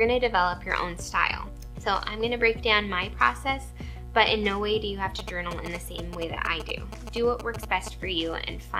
gonna develop your own style. So I'm gonna break down my process, but in no way do you have to journal in the same way that I do. Do what works best for you and find